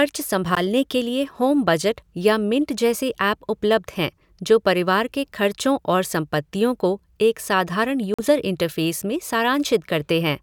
खर्च संभालने के लिए होमबजट या मिंट जैसे ऐप उपलब्ध हैं, जो परिवार के खर्चों और संपत्तियों को एक साधारण यूजर इंटरफ़ेस में सारांशित करते हैं।